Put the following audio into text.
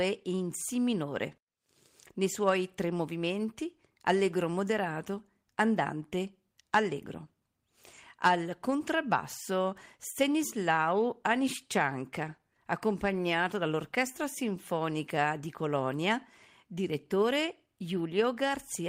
in Si minore, nei suoi tre movimenti allegro moderato, andante, allegro. Al contrabbasso Stanislao Anischanka, accompagnato dall'Orchestra Sinfonica di Colonia, direttore Giulio Garzia